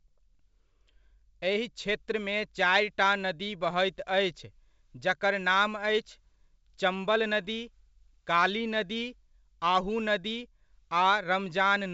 एहि क्षेत्रमे चारिटा नदी बहैत अछि, जकर नाम अछि, चम्बल नदी, काली नदी, आहू नदी आ रमजान